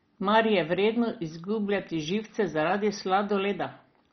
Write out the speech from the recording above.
Mar je vredno izgubljati živce zaradi sladoleda?